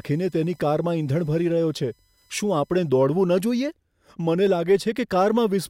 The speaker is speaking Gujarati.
રાખીને તેની કારમાં ઇંધણ ભરી રહ્યો છે. શું આપણે દોડવું ન જોઈએ? મને લાગે છે કે કારમાં